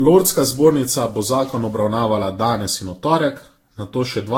Lordska zbornica bo zakon obravnavala danes in v torek, nato še